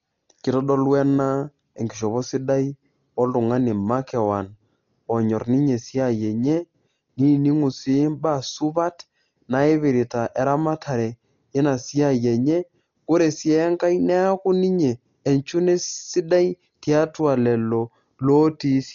Kitodolu ena enkishopo sidai oltungani makewon onyor ninye esiai enye ,nidimu si mbaasupat naipirta eramatare inasiiai enye ,ore si enkae neaku ninye enchune sidai tiatua lelo otii